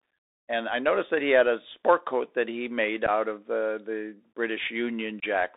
And I noticed that he had a sport coat that he made out of uh, the British Union Jack